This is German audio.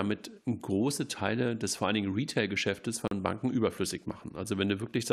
damit große Teile des vor allen Dingen Retail-Geschäftes von Banken überflüssig machen. Also wenn du wirklich